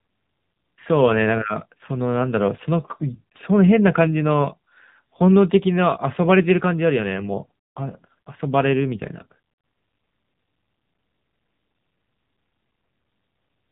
そうね、だから、その、なんだろう、その、その変な感じの、本能的な遊ばれてる感じあるよね、もう。あ、遊ばれるみたいな。